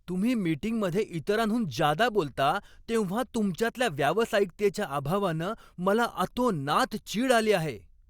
तुम्ही मिटिंगमध्ये इतरांहून जादा बोलता तेव्हा तुमच्यातल्या व्यावसायिकतेच्या अभावानं मला अतोनात चीड आली आहे.